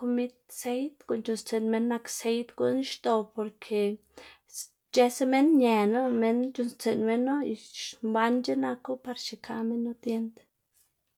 komid seid, guꞌn c̲h̲uꞌnnstsiꞌn minn nak seid guꞌn xdo porke ic̲h̲ësa minn ñelaná minn c̲h̲uꞌnnstsiꞌn minu y mbanc̲h̲a naku par xikaꞌ minnu tiend.